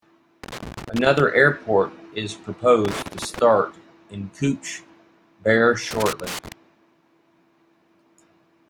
Another airport is proposed to start in Cooch Behar shortly.